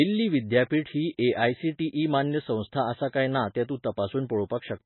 दिल्ली विद्यापीठ ही ए.आय.सी.टी.ई. मान्य संस्था आसा काय ना तें तूं तपासून पळोवपाक शकता?